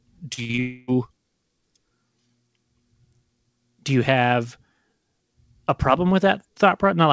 do you do you have a problem with that thought process? Not